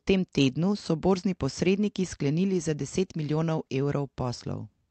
tem tednu so borzni posredniki sklenili za deset milijonov evrov poslov.